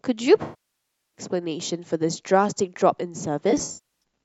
could you explanation for this drastic drop in service